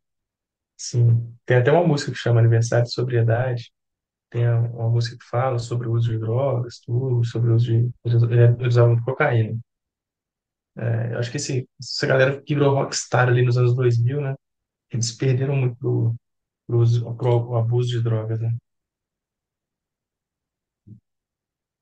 sim. Tem até uma música que chama Aniversário de Sobriedade. Tem a- uma música que fala sobre o uso de drogas, tudo, sobre o uso de... Eles eles usavam cocaína. né? Eu acho que esse, essa galera que virou rockstar ali nos anos dois mil né? Eles perderam muito pro, pro, uso- pro abuso de drogas, né?